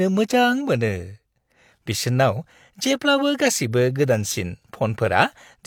मोजां मोनो। बिसोरनाव जेब्लाबो गासिबो गोदानसिन फनफोरा